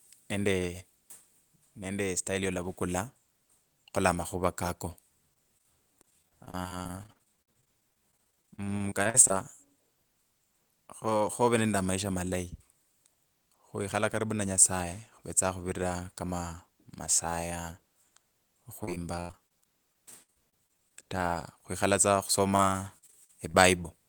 nende nende style yolavukula khukhola amakhuwa koka aooo mmm mukanisa kho khove nent amaisha malayi khwikhala karibu na nyasaye khuvetsa khuvirira kama masaya okhwimbya ata khwikhala tsa khusoma ebible.